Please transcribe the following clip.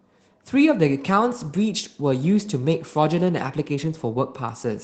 three of the accounts breached were used to make fraudulent applications for work passes